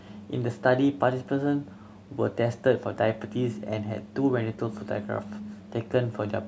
in the study participants were tested for diabetes and had two retinal photograph taken for their